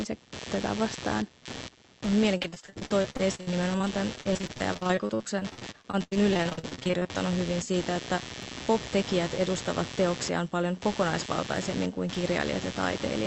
se otetaan vastaan. On mielenkiintoista, että toitte esiin nimenomaan tämän esittäjän vaikutuksen. Antti Nylen on kirjoittanut hyvin siitä, että poptekijät edustavat teoksiaan paljon kokonaisvaltaisemmin kuin kirjailijat ja taiteilijat.